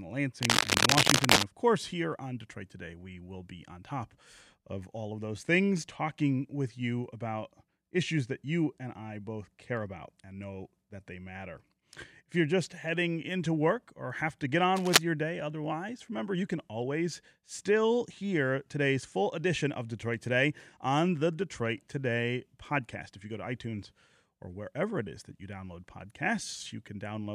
in Lansing and Washington. And of course, here on Detroit Today, we will be on top of all of those things, talking with you about issues that you and I both care about and know that they matter. If you're just heading into work or have to get on with your day otherwise, remember you can always still hear today's full edition of Detroit Today on the Detroit Today podcast. If you go to iTunes, or wherever it is that you download podcasts. You can download